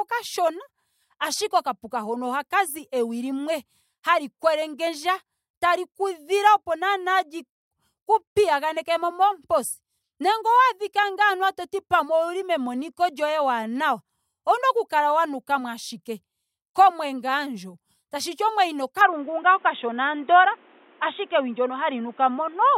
okashona. ashike okapuka hono oha kazi ewi limwe hali kwelengendja. tali kudhile opo naana li ku piyaganeke mo moomposi. Nenge owaadhika ngaa nee toti pamwe ouli momoniko lyoye ewanawa. ouna oku kala wa nukamo ashike. komwe ngaa ndjo. Tashiti omwe yina okalungu ngaa okashona andola. ashike ndyono hali nuka mono